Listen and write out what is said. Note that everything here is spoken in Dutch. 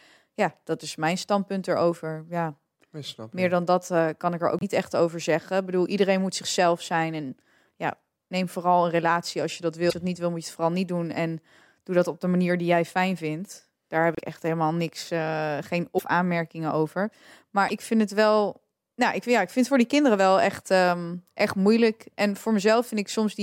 ja, dat is mijn standpunt erover. Ja. Meer dan dat eh, kan ik er ook niet echt over zeggen. Ik bedoel, iedereen moet zichzelf zijn. En ja, neem vooral een relatie als je dat wil. je dat niet wil, moet je het vooral niet doen. En doe dat op de manier die jij fijn vindt. Daar heb echt helemaal niks, eh, geen op- aanmerkingen over. Maar ik vind het wel. Nou, ik, ja, ik vind het voor die kinderen wel echt, ehm, echt moeilijk. En voor mezelf vind ik soms